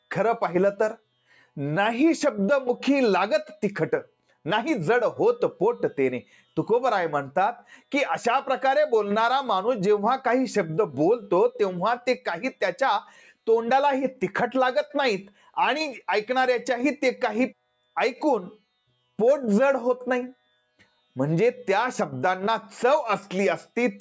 खरं पाहिलं तर नाही शब्दमुखी लागत तिखट नाही जड होत पोट तेने आहे म्हणतात की अशा प्रकारे बोलणारा माणूस जेव्हा काही शब्द बोलतो तेव्हा ते काही त्याच्या तोंडालाही तिखट लागत नाहीत आणि ऐकणाऱ्याच्याही ते काही ऐकून पोट जड होत नाही म्हणजे त्या शब्दांना चव असली असती